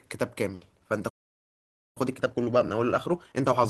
الكتاب كامل فانت خد الكتاب كله بقى من اوله لاخره انت وحظك